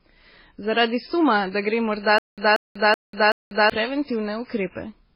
Zaradi suma, da gre morda preventivne ukrepe.